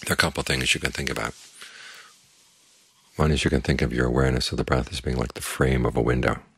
there are a couple of things you can think about. One is you can think of your awareness of the breath as being like the frame of a window.